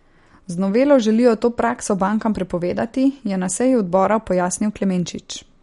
Z novelo želijo to prakso bankam prepovedati, je na seji odbora pojasnil Klemenčič.